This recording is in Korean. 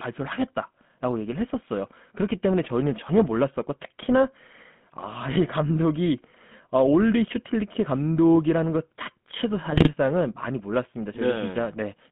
발표를 하겠다라고 얘기를 했었어요. 그렇기 때문에 저희는 전혀 몰랐었고 특히나 아, 이 감독이 어, 올리 슈틸리케 감독이라는 것 자체도 사실상은 많이 몰랐습니다. 저희가 네. 진짜 네입에